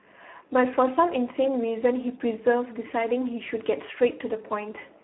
but for some insane reason he perseveres deciding he should get straight to the point